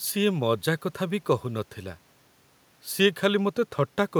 ସିଏ ମଜାକଥା ବି କହୁନଥିଲା, ସିଏ ଖାଲି ମତେ ଥଟ୍ଟା